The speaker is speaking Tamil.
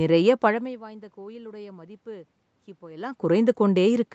நிறைய பழமை வாய்ந்த கோயில் உடைய மதிப்பு இப்போ எல்லாம் குறைந்து கொண்டே இருக்கு